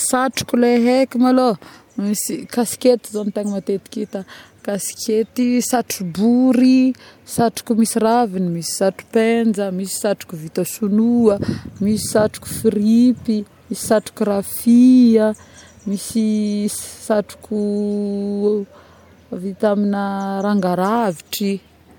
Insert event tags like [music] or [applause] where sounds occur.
satroko le haiky malôha misy kaskety zô tena matetiky hita, kaskety satrobory, satroko misy raviny, misy satro-penja misy satroko vita sinoa, misy satroko firipy, misy satroko rafia misyy sa..satroko [hesitation] vita amina ranga-ravitry